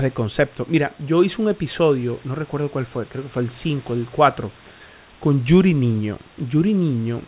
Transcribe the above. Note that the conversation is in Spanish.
de concepto. Mira, yo hice un episodio, no recuerdo cuál fue, creo que fue el 5, el 4, con Yuri Niño. Yuri Niño